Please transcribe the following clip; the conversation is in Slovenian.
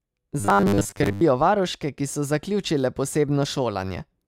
Zanju skrbijo varuške, ki so zaključile posebno šolanje.